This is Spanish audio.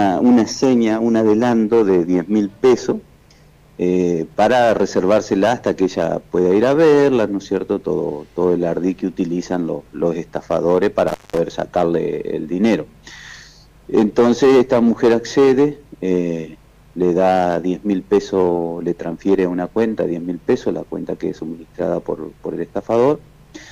seña, un adelanto de 10 mil pesos eh, para reservársela hasta que ella pueda ir a verla, ¿no es cierto? Todo, todo el ardí que utilizan los, estafadores para poder sacarle el dinero. Entonces esta mujer accede, eh, le da 10 mil pesos, le transfiere a una cuenta 10 mil pesos, la cuenta que es suministrada por, por, el estafador.